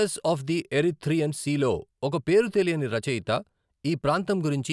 of the Erythraean సీలో ఒక పేరు తెలియని రచయిత ఈ ప్రాంతం గురించి